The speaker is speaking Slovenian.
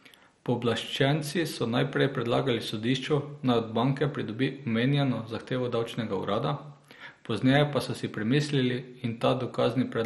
Pooblaščenci so najprej predlagali sodišču, naj od banke pridobi omenjeno zahtevo davčnega urada, pozneje pa so si premislili in ta dokazni